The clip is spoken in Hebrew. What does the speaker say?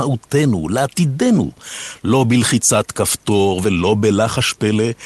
לעצמאותנו, לעתידנו. לא בלחיצת כפתור ולא בלחש פלא,